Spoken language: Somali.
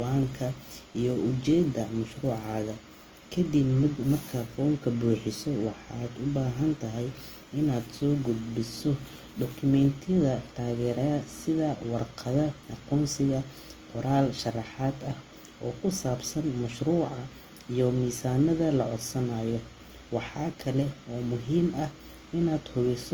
cinwaanka, iyo ujeeddada mashruucaaga. Kadib markaad foomka buuxiso, waxaad u baahan tahay inaad soo gudbiso dukumentiyada taageeraya sida warqadda aqoonsiga, qoraal sharaxaad ah oo ku saabsan mashruuca, iyo miisaaniyadda la codsanayo. Waxa kale oo muhiim ah inaad hubiso